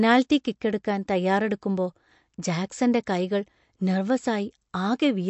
penalty kick എടുക്കാൻ തയ്യാറെടുക്കുമ്പോ ജാക്സന്‍റെ കൈകൾ നെർവസ് ആയി ആകെ